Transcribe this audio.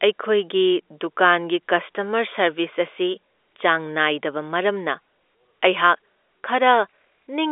ꯑꯩꯈꯣꯏꯒꯤ ꯗꯨꯀꯥꯟꯒꯤ customer service ꯑꯁꯤ ꯆꯥꯡ ꯅꯥꯏꯗꯕ ꯃꯔꯝꯅ ꯑꯩꯍꯥꯛ ꯈꯔ